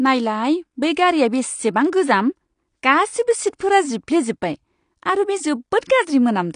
नायलाय, बै गारिआ बेसेबां गोजाम! गासिबो सिटफोरा जिफ्लेजोबबाय आरो बे जोबोद गाज्रि मोनामदों।